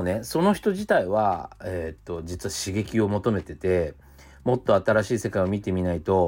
ねその人自体は、えー、っと実は刺激を求めててもっと新しい世界を見てみないと